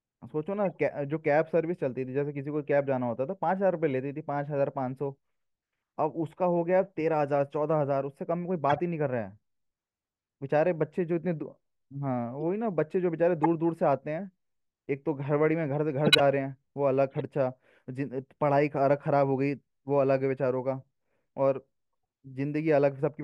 सोचो ना कै, जो कैब सर्विस चलती थी जैसे किसी को कैब जाना होता था तो पाँच हजार रुपये लेती थी पाँच हजार पाँच सौ अब उसका हो गया तेरह हजार चौदह हजार उससे कम में कोई बात ही नहीं कर रहा है बेचारे बच्चे जो इतने दू- हाँ वही ना बच्चे जो बेचारे दूर दूर से आते हैं एक तो घरबड़ी में घर घर जा रहे हैं वो अलग खर्चा जिन पढ़ाई का अलग खराब हो गई वो अलग है बेचारों का और जिंदगी अलग सबकी